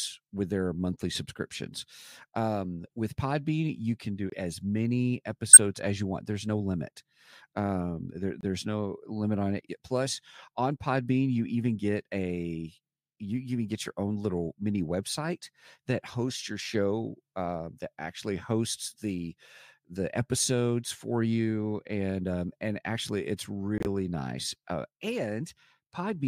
with their monthly subscriptions. Um, with Podbean, you can do as many episodes as you want. There's no limit. Um, there, there's no limit on it. Plus, on Podbean, you even get a you, you can get your own little mini website that hosts your show uh, that actually hosts the the episodes for you and um, and actually it's really nice uh, and Podbean